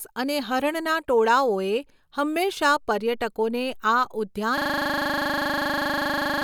અને હરણના ટોળાઓએ હંમેશાં પર્યટકોને આ ઉદ્યાન